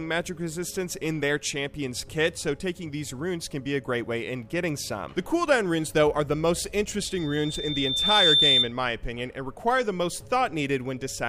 magic resistance in their champion's kit, so taking these runes can be a great way in getting some. The cooldown runes, though, are the most interesting runes in the entire game, in my opinion, and require the most thought needed when deciding